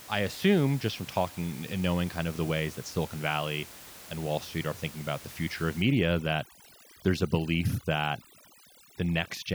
I assume just from talking and knowing kind of the ways that Silicon Valley and Wall Street are thinking about the future of media that there's a belief that the next